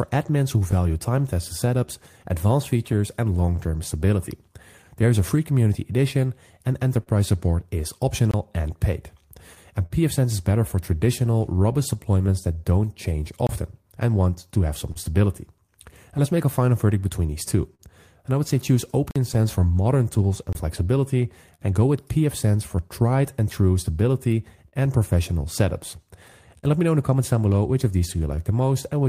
for admins who value time-tested setups, advanced features, and long-term stability. There is a free community edition, and enterprise support is optional and paid. And pfSense is better for traditional, robust deployments that don't change often and want to have some stability. And let's make a final verdict between these two. And I would say choose OPNsense for modern tools and flexibility, and go with pfSense for tried and true stability and professional setups. And let me know in the comments down below which of these two you like the most and